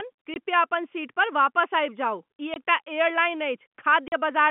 कृपया अपन सीट पर वापस आबि जाउ। ई एकटा एयरलाइन अछि, खाद्य बजार